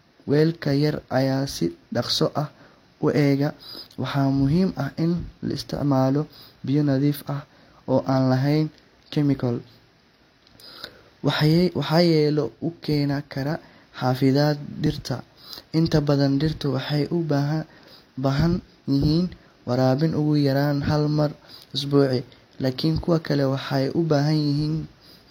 weelka yar ayaa si dhakhso ah u engega. Waxaa muhiim ah in la isticmaalo biyo nadiif ah oo aan lahayn chemical-o waxyeello u keeni kara xididada dhirta. Inta badan dhirta waxay u baahan yihiin waraabin ugu yaraan hal mar usbuucii, laakiin kuwa kale waxay u baahan karaan